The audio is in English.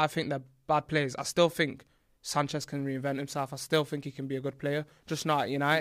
I think they're bad players. I still think Sanchez can reinvent himself. I still think he can be a good player, just not at United.